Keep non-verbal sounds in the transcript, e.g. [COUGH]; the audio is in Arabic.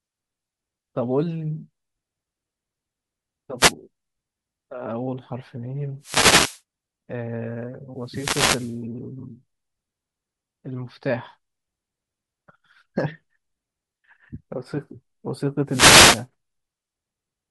طب قول لي- طب أول حرف مين آه... وثيقة ال... المفتاح [LAUGHS] وثيقة وثيقة المدينة